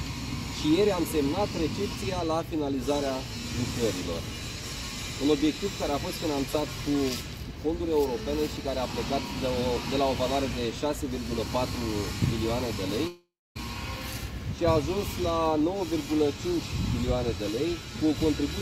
și ieri am semnat recepția la finalizarea lucrărilor. Un obiectiv care a fost finanțat cu fonduri europene și care a plecat de, o, de la o valoare de 6,4 milioane de lei și a ajuns la 9,5 milioane de lei, cu o contribuție